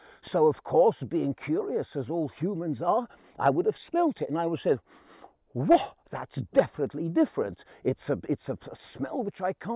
So, of course, being curious as all humans are, I would have smelt it and I would have said, whoa, that's definitely different. It's a, it's a, smell which I can't